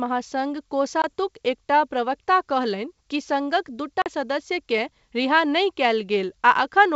महासङ्घ कोसातुक एकटा प्रवक्ता कहलनि कि सङ्घक दूटा सदस्यकेँ रिहा नहि कयल गेल आ एखन